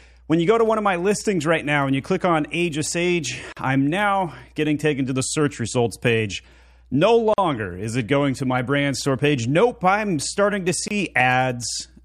When you go to one of my listings right now and you click on Age of Sage, I'm now getting taken to the search results page. No longer is it going to my brand store page. Nope, I'm starting to see ads